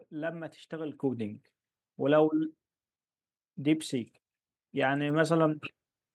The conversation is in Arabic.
لما تشتغل كودينج ولو ديب سيك يعني مثلا